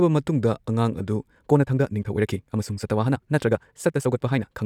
ꯃꯇꯨꯡꯗ, ꯑꯉꯥꯡ ꯑꯗꯨ ꯀꯣꯟꯅꯊꯪꯗ ꯅꯤꯡꯊꯧ ꯑꯣꯏꯔꯛꯈꯤ ꯑꯃꯁꯨꯡ ꯁꯥꯇꯋꯥꯍꯅꯥ ꯅꯠꯇ꯭ꯔꯒ ꯁꯥꯇ ꯁꯧꯒꯠꯄ ꯍꯥꯏꯅ